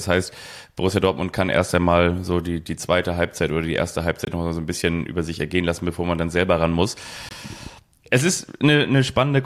heißt, Borussia Dortmund kann erst einmal so die, die zweite Halbzeit oder die erste Halbzeit noch so ein bisschen über sich ergehen lassen, bevor man dann selber ran muss. Es ist eine, eine spannende